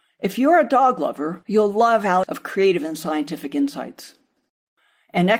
If you're a dog lover, you'll love of creative and scientific insights. An